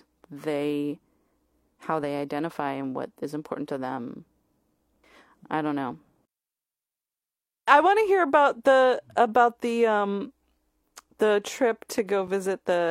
they how they identify and what is important to them. I don't know. I want to hear about the about the um the trip to go visit the